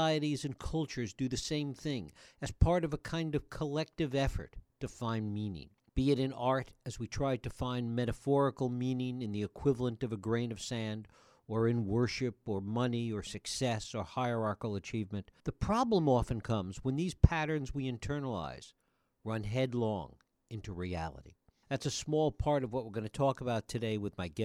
societies and cultures do the same thing as part of a kind of collective effort to find meaning. Be it in art, as we try to find metaphorical meaning in the equivalent of a grain of sand, or in worship, or money, or success, or hierarchical achievement. The problem often comes when these patterns we internalize run headlong into reality. That's a small part of what we're going to talk about today with my